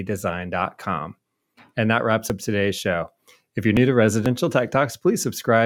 absoluteavdesign.com. And that wraps up today's show. If you're new to Residential Tech Talks, please subscribe